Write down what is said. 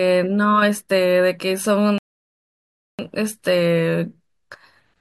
que, no, este, de que son, este...